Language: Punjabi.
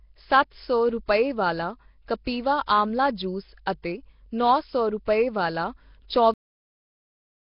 ਸੱਤ ਸੌ ਰੁਪਏ, ਵਾਲਾ ਕਪਿਵਾ ਆਂਵਲਾ ਜੂਸ ਅਤੇ ਨੌਂ ਸੌ ਰੁਪਏ, ਵਾਲਾ ਚੌਵੀ